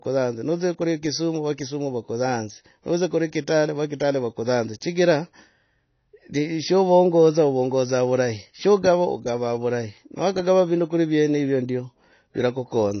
vakuranze nodzia kuli kisumu, va kisumu vakuranze nodzia kuri kitale va kitale vakurane chigira shovongoza. Ovongoza vurahi shogava ogava vurahi niwakakava vindu kuli vyenevyo virakukonya